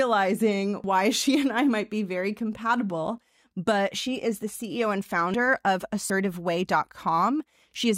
realizing why she and I might be very compatible but she is the CEO and founder of assertiveway.com. She is